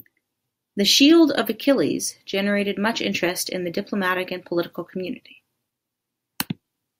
"The Shield of Achilles" generated much interest in the diplomatic and political community.